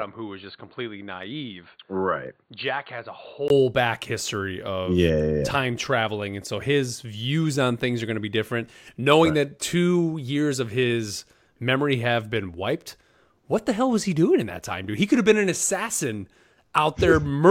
who was just completely naive, right? Jack has a whole back history of yeah, yeah, yeah. time traveling, and so his views on things are going to be different. Knowing right. that two years of his memory have been wiped, what the hell was he doing in that time, dude? He could have been an assassin out there